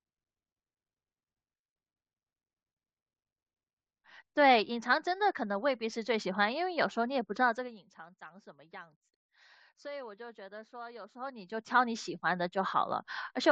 对，隐藏真的可能未必是最喜欢，因为有时候你也不知道这个隐藏长什么样子。所以我就觉得说，有时候你就挑你喜欢的就好了。而且